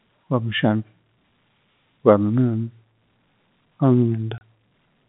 Okwamushanju, Okwamunaana, Okwamwenda,